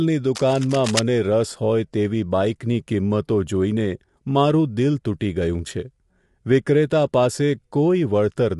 દુકાનમાં મને રસ હોય તેવી બાઈકની કિંમતો જોઈને મારું દિલ તૂટી ગયું છે. વિક્રેતા પાસે કોઈ વળતર